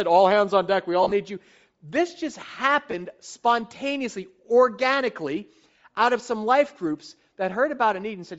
all hands on deck, we all need you. This just happened spontaneously, organically, out of some life groups that heard about a need and said,